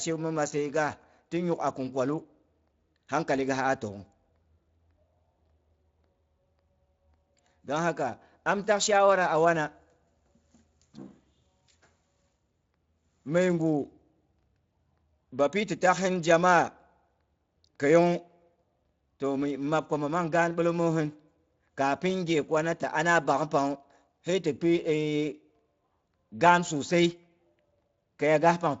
she mi matsayi ga, tin nyuk a khin kwalu hankali ga aa togh. dong haka am tak shawara a wana, megu bapi ti tak hin jama'a, keiyongnwu mi map ko min mang gaan bilomohin. Ka pin ghe kwana ti ana bak pangnwu hei tipi gaan susai kaya ga pang